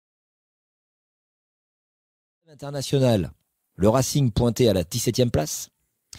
autre point marquant, lors de la première trêve internationale, le Racing pointait à la 17e place.